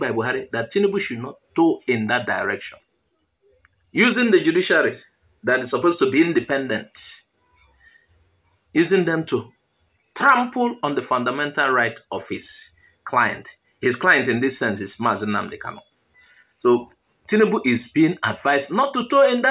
by Buhari that Tinubu should not go in that direction. Using the judiciary that is supposed to be independent using them to trample on the fundamental right of his client. His client in this sense is Mazi Nnamdi Kanu. So Tinubu is being advised not to go in that